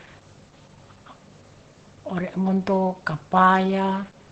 ore ongonto kapaya